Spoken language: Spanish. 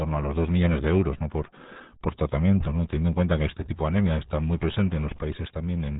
torno a los 2 millones de euros ¿no? por, tratamiento. ¿no? Teniendo en cuenta que este tipo de anemia está muy presente en los países también en,